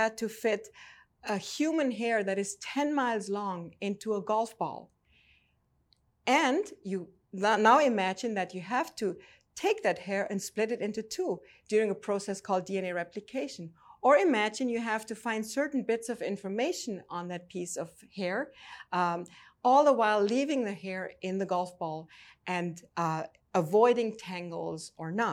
had to fit a human hair that is 10 miles long into a golf ball. And you now imagine that you have to take that hair and split it into two during a process called DNA replication. Or imagine you have to find certain bits of information on that piece of hair, um, all the while leaving the hair in the golf ball and uh, avoiding tangles or